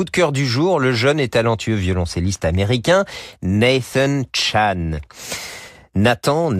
de cœur du jour, le jeune et talentueux violoncelliste américain Nathan Chan. Nathan,